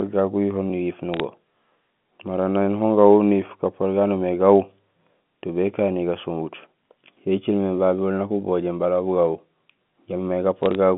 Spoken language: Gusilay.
gagu guyuho nuyiif nugo. Mara néén hon gawu nuyiif gapoor gagu gaan noomé gawu do békani gasomut. Yécilmé babé oli nak ubojéén bala bu gawu jambi may gapoor gagu